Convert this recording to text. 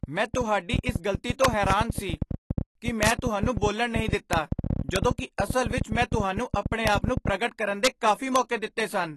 ਮੈਂ ਤੁਹਾਡੀ ਇਸ ਗ਼ਲਤੀ ਤੋਂ ਹੈਰਾਨ ਸੀ ਕਿ ਮੈਂ ਤੁਹਾਨੂੰ ਬੋਲਣ ਨਹੀਂ ਦਿੱਤਾ ਜਦੋਂ ਕਿ ਅਸਲ ਵਿੱਚ ਮੈਂ ਤੁਹਾਨੂੰ ਆਪਣੇ ਆਪ ਨੂੰ ਪ੍ਰਗਟ ਕਰਨ ਦੇ ਕਾਫ਼ੀ ਮੌਕੇ ਦਿੱਤੇ ਸਨ।